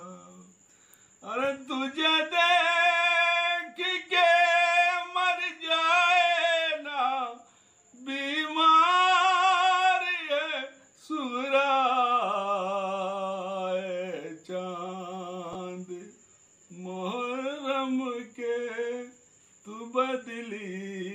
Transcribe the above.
अरे तुझे देख के मोहरम के तू बदली